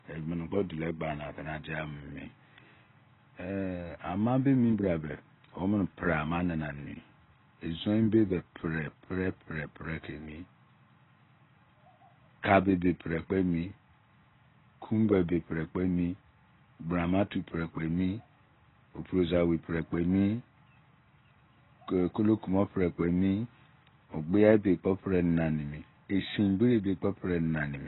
emini kpo duloye goanake na diaminimi. Eh ana be emibrabe omene pre ama nananimi ezonebe pre pre pre pre kemi kabo ebe pre kpemi, kumbowei pre kpemi, cabramatu pre kperi, oprozaowei pre kpe mi, kolokumor kpo pre emi ogbia ebe kpo pre emi esenbiri ebe kpo me emi